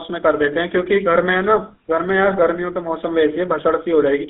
में कर देते हैं क्योंकि घर में है ना घर में यार गर्मियों के मौसम वैसे ही भसड़ सी हो जाएगी